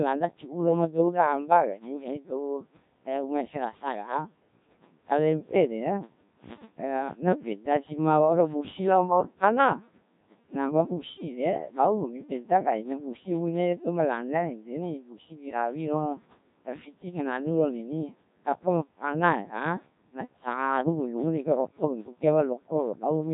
landa cu'u romo dou da amba kani nggahi dou eunga ese rasa ka kalempe de na beda si ma waur busi laom waur pana na bommbusi re bau kombi beda kaina mbusi bune doumalandan ede ni busi dirawi doho fiki kananu raun deni kapo mo pana ngo pana ka na caru lu'un dei karoto ntuki awa loko ka bau kombi